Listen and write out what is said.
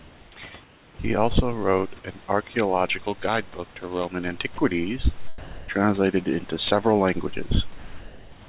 He also wrote an archeological guide book to Roman antiquities, translated into several languages.